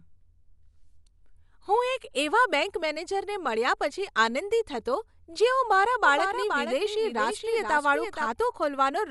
હું એક એવા બેંક મેનેજરને મળ્યા પછી આનંદિત હતો, જેઓ મારા બાળકની વિદેશી રાષ્ટ્રીયતાવાળુ ખાતું ખોલવાનો